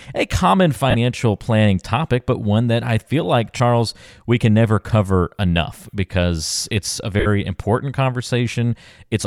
a common financial planning topic, but one that I feel like Charles we can never cover enough because it's a very important conversation. It's